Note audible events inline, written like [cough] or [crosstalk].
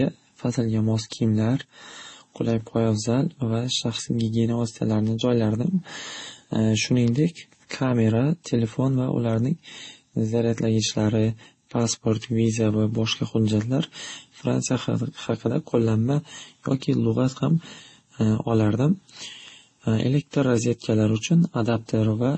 faslga mos kiyimlar qulay poyabzal va shaxsiy gigiyena vositalarini joylardim [hesitation] shuningdek kamera, telefon va ularning zaryadlagichlari pasport viza va boshqa hujjatlar fransiya ha-haqida qo'llanma yoki lug'at ham [hesitation] olardim [hesitation] elektr razvetkalari uchun adapter va